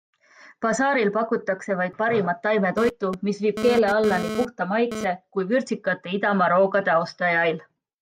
Basaaril pakutakse vaid parimat taimetoitu, mis viib keele alla nii puhta maitse kui vürtsikate idamaaroogade austajail.